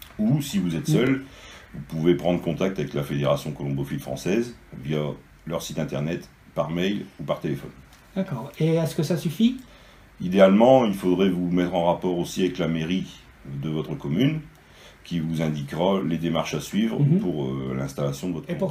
Ou si vous êtes seul, vous pouvez prendre contact avec la Fédération colombophile française via leur site internet par mail ou par téléphone. D'accord. Et est-ce que ça suffit Idéalement, il faudrait vous mettre en rapport aussi avec la mairie de votre commune qui vous indiquera les démarches à suivre mhm. pour euh, l'installation de votre Et pour